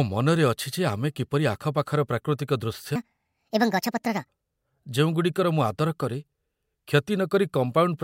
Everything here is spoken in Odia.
ମନରେ ଅଛି ଯେ ଆମେ କିପରି ଆଖପାଖର ପ୍ରାକୃତିକ ଦୃଶ୍ୟ ଏବଂ ଗଛପତ୍ରର, ଯେଉଁଗୁଡ଼ିକର ମୁଁ ଆଦର କରେ, କ୍ଷତି ନକରି କମ୍ପାଉଣ୍ଡ୍